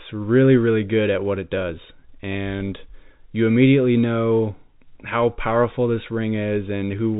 really, really good at what it does, and you immediately know how powerful this ring is and who